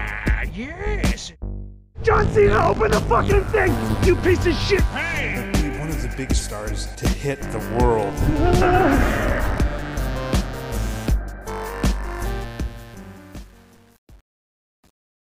John Cena, open the fucking thing, you piece of shit! Hey! One of the biggest stars to hit the world.